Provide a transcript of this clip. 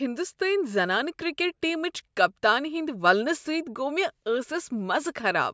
ہنٛدوستٲنۍ زنانہٕ کرکٹ ٹیمہ چہ کپتانہ ہندِ وولنہ سۭتۍ گوٚو مےٚ ٲسس مزے خراب۔